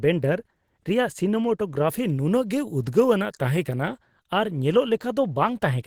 Airbender" ᱼᱨᱮᱭᱟᱜ cinematography ᱱᱩᱱᱟᱹᱜ ᱜᱮ ᱩᱫᱽᱜᱟᱹᱣ ᱟᱱᱟᱜ ᱛᱟᱦᱮᱸ ᱠᱟᱱᱟ ᱟᱨ ᱧᱮᱞᱚᱜ ᱞᱮᱠᱟ ᱫᱚ ᱵᱟᱝ ᱛᱟᱦᱮᱸ